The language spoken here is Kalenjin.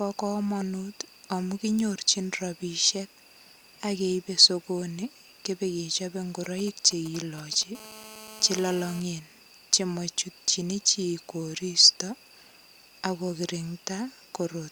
komonut amu kinyorchin rabisiek, akeibe sokonik chebo kechape ngoroik che kilachi che lalang'en. Chematuchin chi koristo, akokirinda korotwek